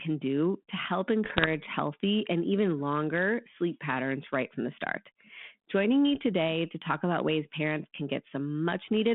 can do to help encourage healthy and even longer sleep patterns right from the start. Joining me today to talk about ways parents can get some much needed